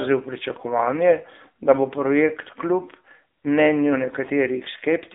pričakovanje, da bo projekt kljub mnenju nekaterih